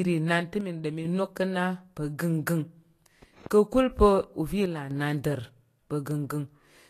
inan te min dom mi nok kana paginging kakul pa uvi la nnander pa ginging